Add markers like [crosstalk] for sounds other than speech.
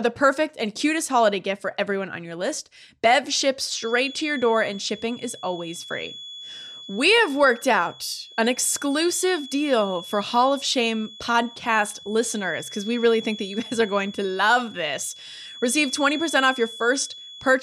the perfect and cutest holiday gift for everyone on your list. Bev ships straight to your door, and shipping is always free. We have worked out an exclusive deal for Hall of Shame podcast listeners because we really think that you [laughs] guys are going to love this. Receive 20% off your first purchase